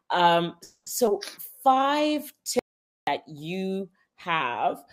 um, so five tips that you have